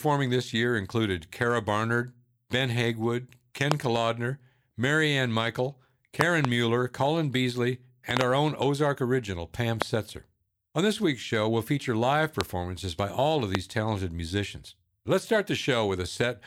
performing this year included Kara Barnard, Ben Haguewood, Ken Kolodner, Marianne Michael, Karen Mueller, Colin Beasley, and our own Ozark original, Pam Setser. On this week's show, we'll feature live performances by all of these talented musicians. Let's start the show with a set